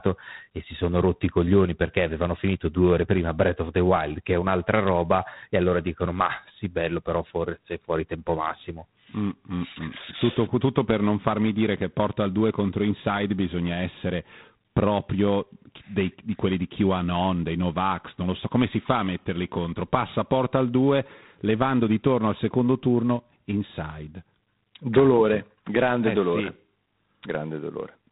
e si sono rotti i coglioni perché avevano finito due ore prima Breath of the Wild, che è un'altra roba, e allora dicono: Ma sì, bello, però forse è fuori tempo massimo. Mm, mm, mm. Tutto, tutto per non farmi dire che al 2 contro Inside bisogna essere proprio dei, di quelli di QAnon, dei Novax, non lo so come si fa a metterli contro. Passa porta al 2, levando di torno al secondo turno inside. Dolore, Cazzo. grande eh, dolore. Sì. Grande dolore.